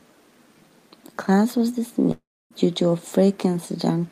Class was dismissed due to a freak incident